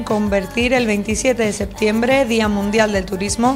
convertir el 27 de septiembre, Día Mundial del Turismo,